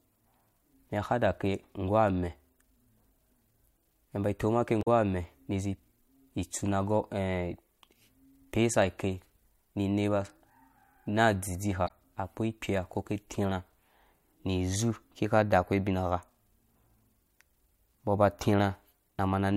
umɛn i hada ke nggu amɛ̃ umɛn imba itomake amɛ̃ izĩ itsu na agɔu pesa ake ni inepa, na adzidzi ha akpo ikpea uko ake atĩ rhã niziu akika dakwuwe ubingha umbɔ aba atirha na